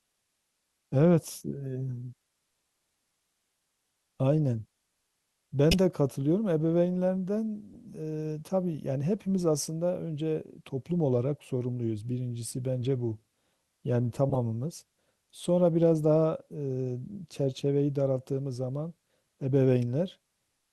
Evet, e, aynen. Ben de katılıyorum. Ebeveynlerden e, tabii yani hepimiz aslında önce toplum olarak sorumluyuz. Birincisi bence bu. Yani tamamımız. Sonra biraz daha e, çerçeveyi daralttığımız zaman ebeveynler,